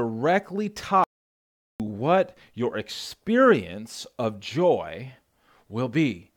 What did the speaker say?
directly tied what your experience of joy will be.